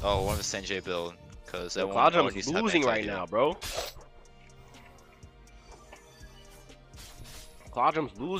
Oh, one of the Sanjay build. Cause that one is losing right now, bro. Clodrum's